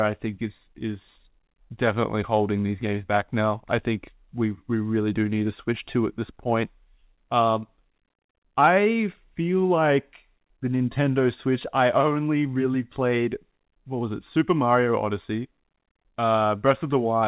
I think is is definitely holding these games back now. I think we we really do need a Switch two at this point. Um, I feel like the Nintendo Switch. I only really played what was it, Super Mario Odyssey, uh, Breath of the